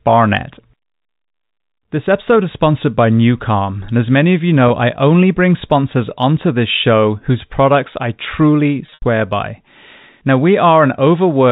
Barnett. This episode is sponsored by NuCalm, and as many of you know, I only bring sponsors onto this show whose products I truly swear by. Now, we are an overworked